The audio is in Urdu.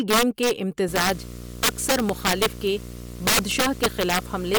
گیم کے امتزاج اکثر مخالف کے بادشاہ کے خلاف حملے